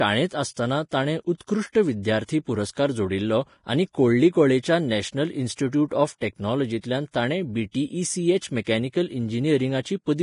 शाळेंत आसतना ताणें उत्कृश्ट विद्यार्थी पुरस्कार जोडिल्लो आनी कोळ्ळिकोळेच्या नॅशनल इन्स्टिट्यूट ऑफ टेक्नॉलॉजींतल्यान ताणें बीटीईसीएच मेकॅनिकल इंजिनियरिंगाची पदवी